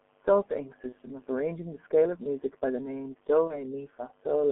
Solfaing system of arranging the scale of music by the names do, mi, fa, sol,